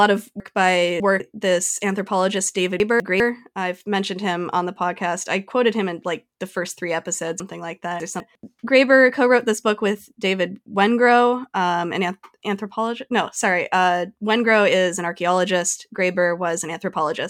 lot of work by this anthropologist David Graeber. I've mentioned him on the podcast. I quoted him in like the first three episodes or something like that. Graeber co-wrote this book with David Wengrow, um, an anth- anthropologist. No, sorry, uh, Wengrow is an archaeologist. Graeber was an anthropologist,